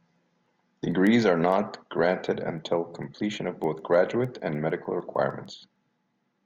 Degrees are not granted until completion of both graduate and medical requirements.